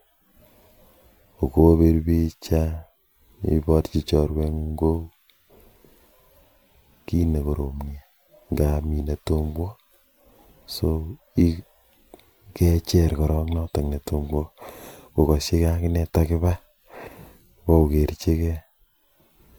Ko po pir picha, iparchi chorweng'ung' kii ne korom nea nga mi ne tomo kowa. So ,kecher korok notok ne toma kowa kokaschi akine takipa kokerchigei